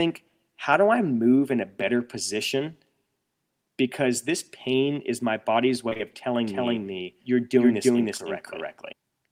Think how do I move in a better position? Because this pain is my body's way of telling me you're doing this incorrectly.